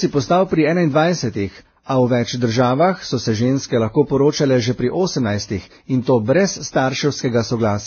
si postal pri enaindvajsetih, a v več državah so se ženske lahko poročale že pri osemnajstih, in to brez starševskega soglasja.